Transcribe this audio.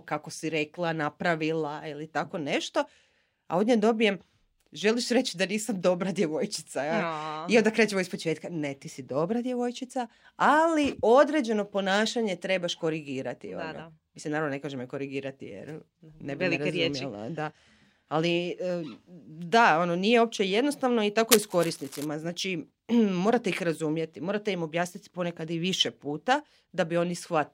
kako si rekla, napravila ili tako nešto. A od nje dobijem, želiš reći da nisam dobra djevojčica. Ja? I onda krećemo iz početka, ne ti si dobra djevojčica, ali određeno ponašanje trebaš korigirati. Ono. Da, Mislim, naravno ne kažem korigirati jer ne bi Velike Riječi. Da. Ali e, da, ono nije uopće jednostavno i tako i s korisnicima. Znači, morate ih razumjeti, morate im objasniti ponekad i više puta da bi oni shvatili.